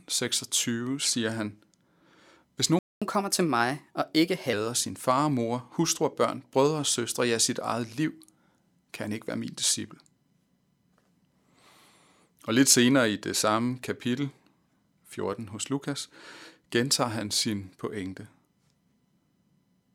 26 siger han, Hvis nogen kommer til mig og ikke hader sin far og mor, hustru og børn, brødre og søstre, ja sit eget liv, kan han ikke være min disciple. Og lidt senere i det samme kapitel, 14 hos Lukas, gentager han sin pointe.